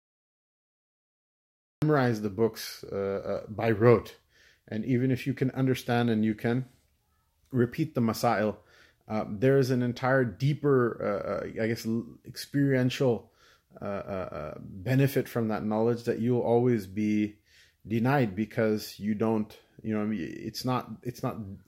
memorize the books by rote, and even if you can understand and you can repeat the masail uh, there is an entire deeper, uh, uh I guess, experiential uh, benefit from that knowledge that you'll always be denied because you don't, you know, it's not, it's not,